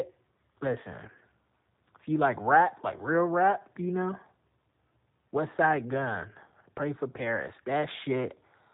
listen. If you like rap, like real rap, you know, Westside Gunn, pray for Paris. That shit,